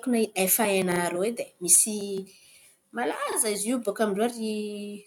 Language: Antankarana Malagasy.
na efa hainarô edy ai. Misy malaza izy io.